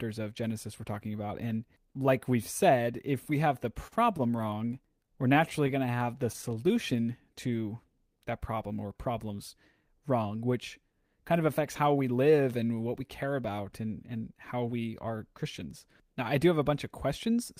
of genesis we're talking about and like we've said if we have the problem wrong we're naturally going to have the solution to that problem or problems wrong, which kind of affects how we live and what we care about and, and how we are Christians. Now, I do have a bunch of questions,